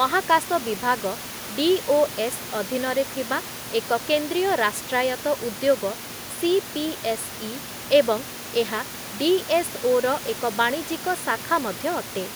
ମହାକାଶ ବିଭାଗ ଡିଓଏସ୍ ଅଧୀନରେ ଥିବା ଏକ କେନ୍ଦ୍ରୀୟ ରାଷ୍ଟ୍ରାୟତ୍ତ ଉଦ୍ୟୋଗ ସିପିଏସ୍ଇ ଏବଂ ଏହା ଡିଏସ୍‌ଓର ଏକ ବାଣିଜ୍ୟିକ ଶାଖା ମଧ୍ୟ ଅଟେ